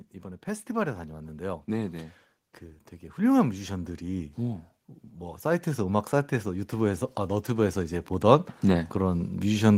이번에 페스티벌에 다녀왔는데요. 네네. 네. 그 되게 훌륭한 뮤지션들이 오. 뭐 사이트에서 음악 사이트에서 유튜브에서 아 너튜브에서 이제 보던 네. 그런 뮤지션들을